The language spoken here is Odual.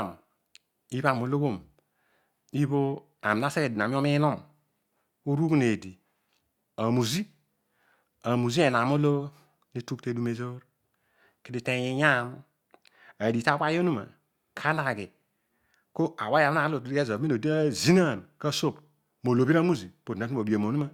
ibha ami uloghom bha ami na seghe madien ami amiinom amuzi amuzi enam olo netugh tedum ezoor kedio iteiy iyaam adigh tawire onuma kana aghi kedio awire bho narol otodigh ezo amem odi tazinaan asobh molobhir amuzi odi na tu mo biom onuma.